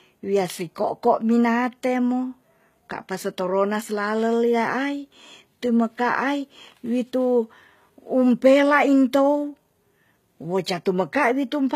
wia si ko'ko winate mo kapa se toro na slalel yaai tume kai witu um pela intou, wo ca tumeka ni tum